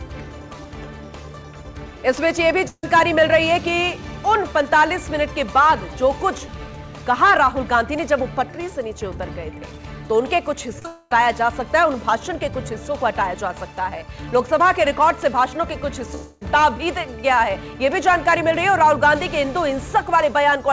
इस बीच ये भी जानकारी मिल रही है कि उन 45 मिनट के बाद जो कुछ कहा राहुल गांधी ने जब वो पटरी से नीचे उतर गए थे तो उनके कुछ हिस्सों हटाया जा सकता है उन भाषण के कुछ हिस्सों को हटाया जा सकता है लोकसभा के रिकॉर्ड से भाषणों के कुछ हिस्सों हटा भी गया है यह भी जानकारी मिल रही है और राहुल गांधी के हिंदू हिंसक वाले बयान को